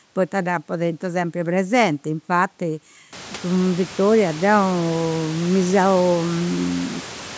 poita dd'apu tentu sempri presenti, infati cun Vittoria deu mi seu